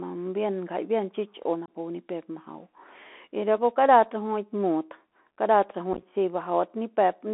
bien bien chich'u napu ni pep majau y rapu karat rajuik mut karat rajuik si bajaut ni pep ni